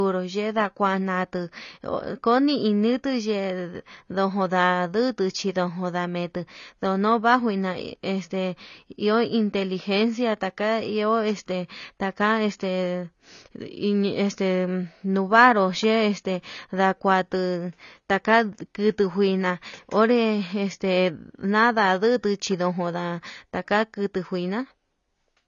nduru yena nakuatu koni inutu ye'e, ndojon nda ndutu chinuko ndametu ndono bajui nda este iho inteligencia taka iho este, taka este iñi este nduvanru ye'e este ndakuatu ndaka kutu njuina onre este nanda ndutuu chí, ndo jonra ndakua kutu njuina.